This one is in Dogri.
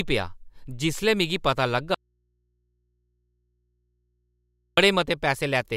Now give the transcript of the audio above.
पेआ जिसलै मिगी पता लग्गा बड़े मते पैहे लैते